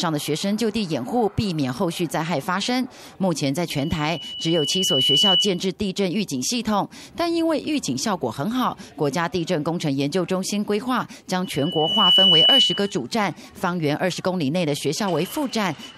上的学生就地掩护，避免后续灾害发生。目前在全台只有七所学校建置地震预警系统，但因为预警效果很好，国家地震工程研究中心规划将全国划分为二十个主站，方圆二十公里内的学校为副站，